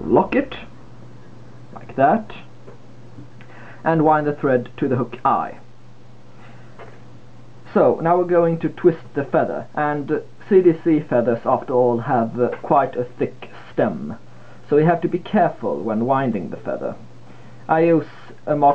lock it, like that, and wind the thread to the hook eye. So, now we're going to twist the feather, and CDC feathers, after all, have uh, quite a thick stem, so we have to be careful when winding the feather. I use a Marc